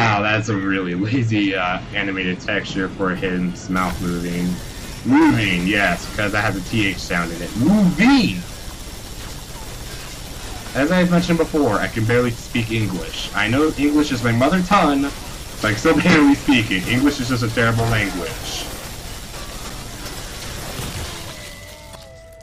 wow, that's a really lazy uh, animated texture for his mouth moving. Moving, yes, because I have the TH sound in it. Moving! As I have mentioned before, I can barely speak English. I know English is my mother tongue, like, subhumanly speaking, English is just a terrible language.